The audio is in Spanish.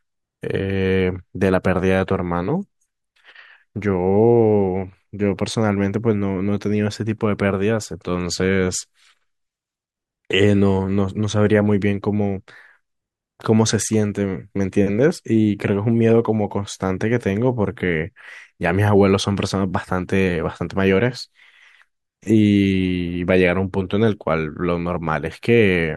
eh, de la pérdida de tu hermano. Yo, yo personalmente pues no, no he tenido ese tipo de pérdidas, entonces eh, no, no, no sabría muy bien cómo, cómo se siente, ¿me entiendes? Y creo que es un miedo como constante que tengo porque ya mis abuelos son personas bastante, bastante mayores y va a llegar un punto en el cual lo normal es que